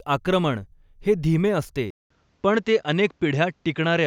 आक्रमण हे धीमे असते, पण ते अनेक पिढ्या टिकणारे